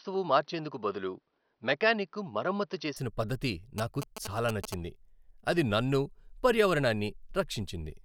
వస్తువు మార్చేందుకు బదులు మెకానిక్ మరమ్మతు చేసిన పద్ధతి నాకు చాలా నచ్చింది. అది నన్ను, పర్యావరణాన్ని రక్షించింది.